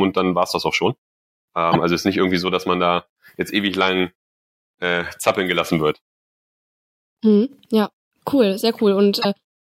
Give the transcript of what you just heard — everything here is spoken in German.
und dann war es das auch schon. Ähm, also ist nicht irgendwie so, dass man da jetzt ewig lang äh, zappeln gelassen wird. Hm, ja, cool, sehr cool. Und äh,